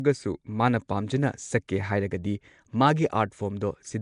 ꯍꯩꯇ꯭ꯔꯒꯁꯨ ꯃꯥꯅ ꯄꯥꯝꯖꯅ ꯁꯛꯀꯦ ꯍꯥꯏꯔꯒꯗꯤ ꯃꯥꯒꯤ ꯑꯥꯔꯠ ꯐꯣꯔꯝꯗꯣ ꯁꯤꯗ